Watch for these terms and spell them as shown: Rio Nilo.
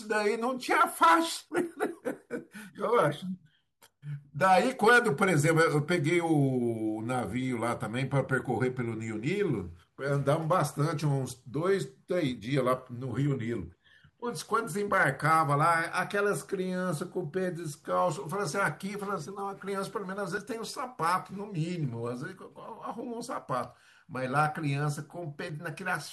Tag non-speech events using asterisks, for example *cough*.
daí não tinha faixa, *laughs* eu acho. Daí, quando, por exemplo, eu peguei o navio lá também para percorrer pelo Rio Nilo, andamos bastante, uns dois, três dias lá no Rio Nilo. Putz, quando desembarcava lá, aquelas crianças com o pé descalço, eu falei assim, aqui, eu falei assim, não, a criança pelo menos às vezes tem um sapato, no mínimo, às vezes arrumou um sapato. Mas lá a criança com o pé naquele